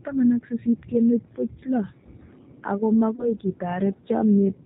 518.06, ako makoi kitaret chomyet